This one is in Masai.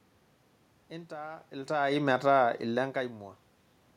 intaa iltaai metaa ilengae mua